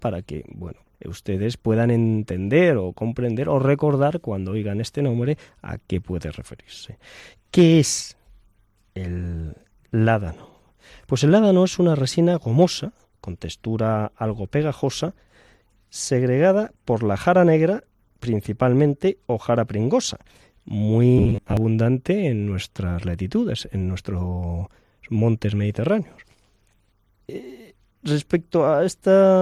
para que, bueno, ustedes puedan entender o comprender o recordar cuando oigan este nombre a qué puede referirse. ¿Qué es el ládano? Pues el ládano es una resina gomosa, con textura algo pegajosa, segregada por la jara negra principalmente o jara pringosa, muy abundante en nuestras latitudes, en nuestros montes mediterráneos. Eh, Respecto a esta